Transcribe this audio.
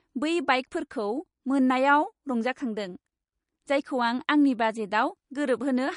बै बाइकफोरखौ मोन्नायाव रंजाखांदों, जायखौ आं आंनि बाजेटआव गोरोबहोनो